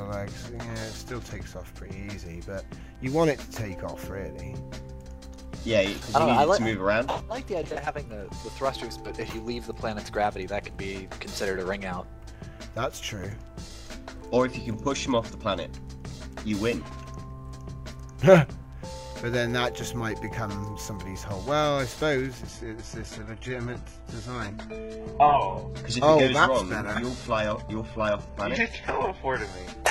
legs. Yeah, it still takes off pretty easy, but you want it to take off really. Yeah, because you oh, need like, to move around. I like the idea of having the, the thrusters, but if you leave the planet's gravity, that could be considered a ring out. That's true. Or if you can push them off the planet, you win. but then that just might become somebody's whole. Well, I suppose it's, it's, it's a legitimate design. Oh, because if oh, it goes wrong, better. you'll fly off. You'll fly off the planet. You just teleported me.